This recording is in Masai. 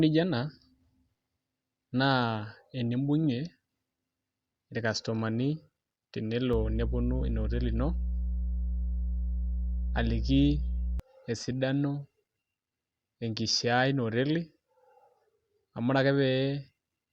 nijo ena naa enimbung'ie ilkastomani tenelo nepuonu inaoteli ino aliki esidano, enkishiaa einooteli amu ore ake pee